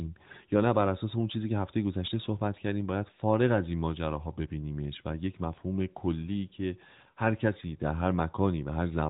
یا نه بر اساس اون چیزی که هفته گذشته صحبت کردیم باید فارغ از این ماجراها ببینیمش و یک مفهوم کلی که هر کسی در هر مکانی و هر